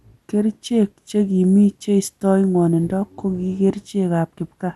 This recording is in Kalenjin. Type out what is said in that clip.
Kericheek che kimii cheistoi ngwanindo koki kerchek ab kipkaa